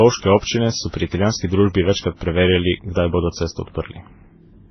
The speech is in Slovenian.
bovške občine so pri italijanski družbi večkrat preverjali, kdaj bodo cesto odprli.